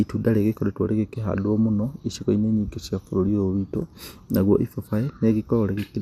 itunda rĩgĩkoretwo rĩgĩkĩhandwo mũno icigo-ĩnĩ nyingĩ cia bũrũri ũyũ witũ. naguo ibabaĩ rĩgĩkoragwo